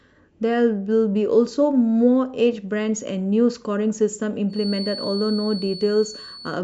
there will be more age brands and new scoring system implemented although no details are